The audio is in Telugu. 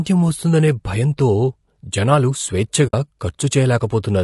మాంద్యం వస్తుందనే భయంతో జనాలు స్వేచ్ఛగా ఖర్చు చేయలేకపొతున్నారు.